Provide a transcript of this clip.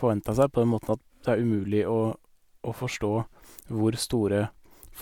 forventa seg, på den måten at det er umulig å å forstå hvor store